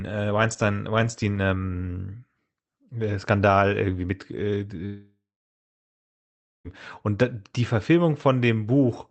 äh, Weinstein, Weinstein, ähm, äh, Skandal irgendwie mitgeschrieben Und da, die Verfilmung von dem Buch